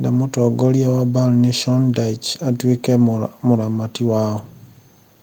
mũtongoria wa Burnley Sean Dyche atuĩke mũramati wao.